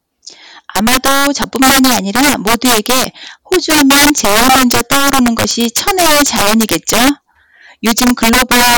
아마도 저뿐만이 아니라 모두에게 호주하면 제일 먼저 떠오르는 것이 천혜의 자연이겠죠. 요즘 글로벌